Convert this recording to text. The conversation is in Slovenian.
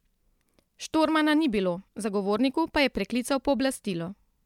Štormana ni bilo, zagovorniku pa je preklical pooblastilo.